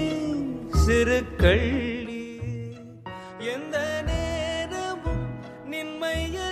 சிறு கள்ளி எந்த நேரமும் நின்மையில்